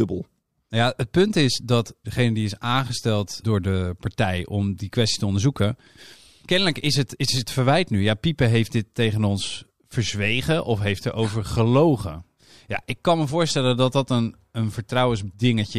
dubbel. Nou ja, het punt is dat degene die is aangesteld door de partij om die kwestie te onderzoeken. Kennelijk is het, is het verwijt nu. Ja, Piepen heeft dit tegen ons verzwegen of heeft erover gelogen. Ja, ik kan me voorstellen dat dat een een vertrouwensdingetje